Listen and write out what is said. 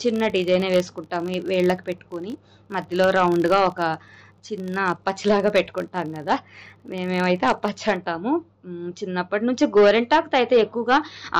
చిన్న డిజైనే వేసుకుంటాము వేళ్ళకి పెట్టుకొని మధ్యలో రౌండ్గా ఒక చిన్న అప్పచ్చిలాగా పెట్టుకుంటాం కదా మేమేమైతే అప్పచ్చి అంటాము చిన్నప్పటి నుంచి గోరెంటాకు అయితే ఎక్కువగా